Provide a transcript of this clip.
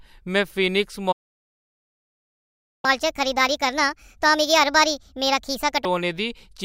में Phoenix mall च खरीदारी करना आं तां मिगी हर बारी मेरा खीसा कटोने दी